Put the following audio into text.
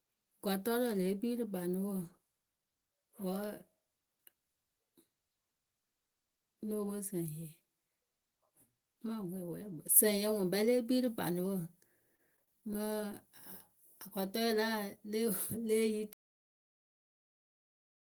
Gɔrɔɔrǝ lée kpii rɨ kpanɨwǝ wǝ́ ŋ́ no pwo sǝŋyǝ sǝŋyǝ ŋwɨ ŋkpɛ lée kpii rǝ kpanɨwǝ mɨ a- akɔtɔɛ le le eyitǝyǝ